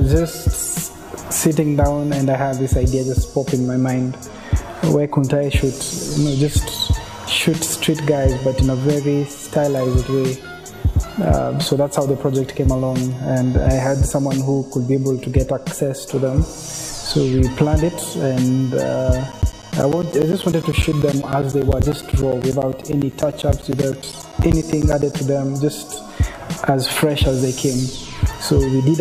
was just sitting down and I had this idea just pop in my mind. Why couldn't I shoot you know, just shoot street guys but in a very stylized way? Um, so that's how the project came along and I had someone who could be able to get access to them. So we planned it and uh, I, want, I, just wanted to shoot them as they were, just raw, without any touch-ups, without anything added to them, just as fresh as they came. So we did